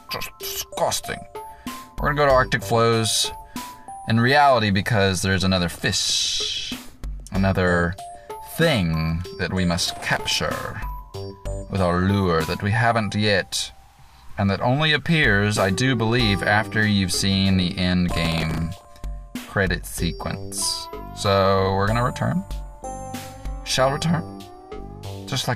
Just disgusting. We're gonna go to Arctic flows in reality because there's another fish, another thing that we must capture with our lure that we haven't yet, and that only appears, I do believe, after you've seen the end game credit sequence. So we're gonna return. Shall return. Just